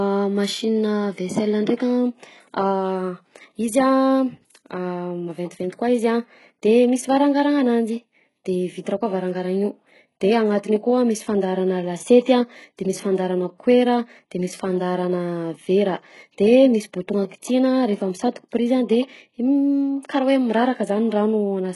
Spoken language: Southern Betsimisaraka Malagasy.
Machine vaiselle ndreka a ah izy maventiventy koa izy a de misy varagarana ananjy de vitre koa varagarana anio de anatin'io koa misy fandaharana lasiety a de misy fandaharana koera de misy fandaharana vera de misy bouton-gna kitihina rehefa misatoky prizy a de karaha hoe miraraka zany ragno